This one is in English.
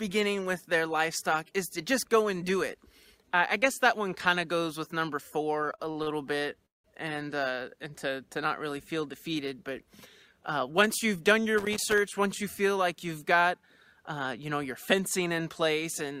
beginning with their livestock is to just go and do it. I guess that one kind of goes with number four a little bit, and uh, and to to not really feel defeated. But uh, once you've done your research, once you feel like you've got uh, you know your fencing in place and